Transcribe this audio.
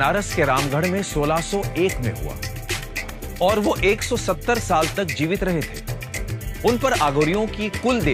बनारस के रामगढ़ में 1601 में हुआ और वो 170 साल तक जीवित रहे थे उन पर आगोरियों की कुल